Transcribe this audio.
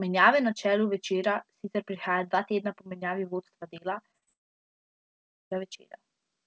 menjave na čelu Večera sicer prihaja dva tedna po menjavi vodstva Dela, lastnika Večera.